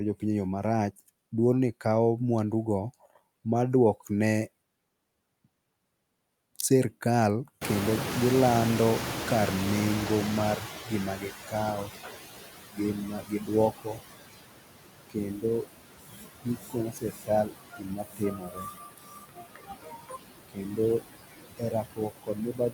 jopiny e yo marach, duol ni kao mwandu go maduok ne sirkal, kendo gilando kar nengo mar gima gikao, gi ma giduoko. Kendo gikono sirkal gima timore. Kendo e rakruok kod mibadhi ni aneno